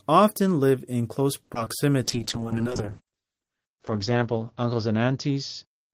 often live in close proximity to one another. For example, uncles and aunties,